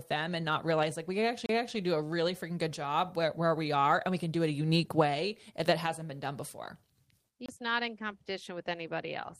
with them and not realize like we can actually do a really freaking good job where, where we are and we can do it a unique way that hasn't been done before. just not in competition with anybody else.